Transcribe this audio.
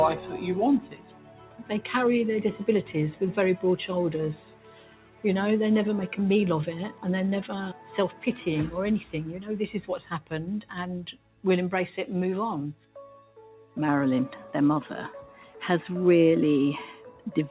life that you wanted. They carry their disabilities with very broad shoulders. You know, they never make a meal of it and they're never self pitying or anything. You know, this is what's happened and we'll embrace it and move on. Marilyn, their mother, has really